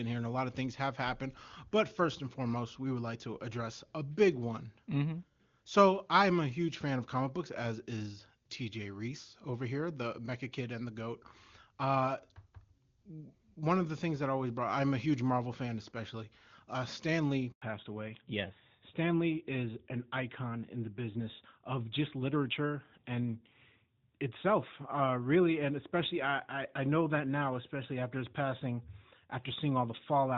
here, and a lot of things have happened. But first and foremost, we would like to address a big one. Mm-hmm. So I'm a huge fan of comic books, as is TJ Reese over here, the Mecha Kid and the Goat. Uh, one of the things that I always brought, I'm a huge Marvel fan, especially. Uh, Stan Lee passed away. Yes. Stan Lee is an icon in the business of just literature and itself, uh, really, and especially I, I, I, know that now, especially after his passing, after seeing all the fallout